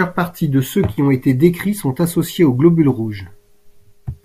partie de ceux qui ont été décrits sont associés aux globules rouges.